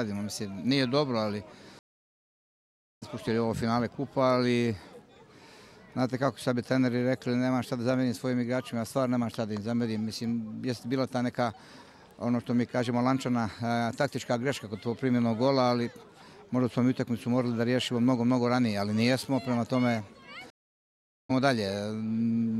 radimo, mislim, nije dobro, ali e, ispuštili ovo finale kupa, ali znate kako sad treneri rekli, nema šta da zamerim svojim igračima, stvar nema šta da im zamerim, mislim, jeste bila ta neka, ono što mi kažemo, lančana e, taktička greška kod tog primjenog gola, ali možda smo mi utakmicu morali da riješimo mnogo, mnogo ranije, ali nijesmo, prema tome idemo dalje.